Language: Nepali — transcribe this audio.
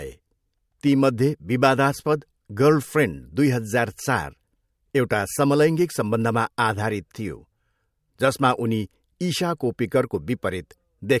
तीमध्ये विवादास्पद गर्लफ्रेन्ड दुई हजार चार एउटा समलैङ्गिक सम्बन्धमा आधारित थियो, जसमा उनी इशा कोप्पिकरको विपरीत